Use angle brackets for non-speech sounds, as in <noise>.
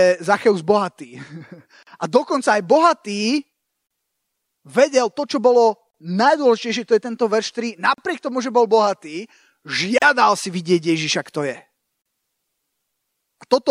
Zacheus bohatý. <laughs> A dokonca aj bohatý vedel to, čo bolo najdôležitejšie, to je tento verš 3, napriek tomu, že bol bohatý, Žiadal si vidieť Ježiša, kto je. A toto